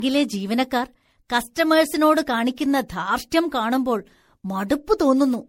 ജീവനക്കാര്‍ കസ്റ്റമേഴ്സിനോട് കാണിക്കുന്ന ധാര്‍ഷ്ട്യം കാണുമ്പോള്‍ മടുപ്പ് തോന്നുന്നു.